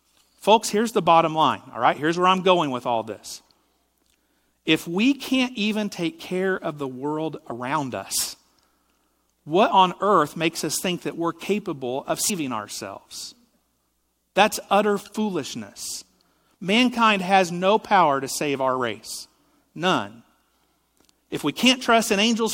Folks, here's the bottom line, all right? Here's where I'm going with all this. If we can't even take care of the world around us, what on earth makes us think that we're capable of saving ourselves? That's utter foolishness. Mankind has no power to save our race. None. If we can't trust in angels